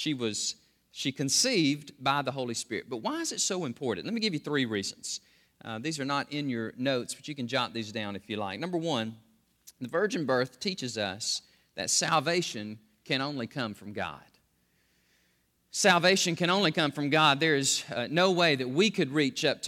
She was she conceived by the Holy Spirit. But why is it so important? Let me give you three reasons. Uh, these are not in your notes, but you can jot these down if you like. Number one, the virgin birth teaches us that salvation can only come from God. Salvation can only come from God. There is uh, no way that we could reach up